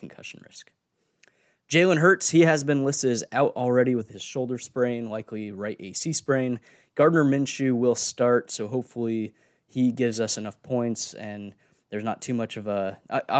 concussion risk. Jalen Hurts, he has been listed as out already with his shoulder sprain, likely right AC sprain. Gardner Minshew will start, so hopefully he gives us enough points and there's not too much of a